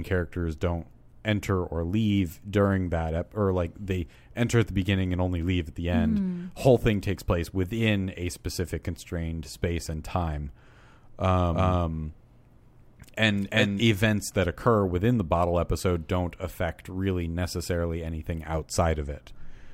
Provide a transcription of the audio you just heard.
characters don't enter or leave during that ep- or like they enter at the beginning and only leave at the end mm. whole thing takes place within a specific constrained space and time um, and uh, events that occur within the bottle episode don't affect really necessarily anything outside of it